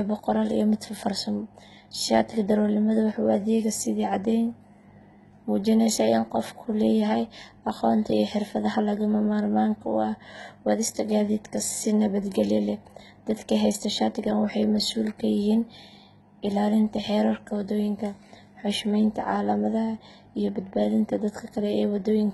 qoraal iyo mid farsamo. Shaatiga darawalnimada waxa uu u adeegaa sidii caddeyn muujinaysa in qofku leeyahay aqoonta iyo xirfadda lagama maarmaanka u ah wadista gaadiidka si nabadgalyo leh. Dadka haysta shaatigan waxay mas’uul ka yihiin ilaalinta xeerarka waddooyinka, xushmeynta calaamadaha iyo badbaadinta dadka kale ee waddooyinka